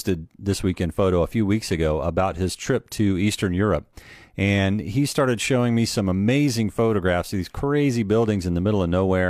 hosted This Week in Photo a few weeks ago about his trip to Eastern Europe and he started showing me some amazing photographs of these crazy buildings in the middle of nowhere.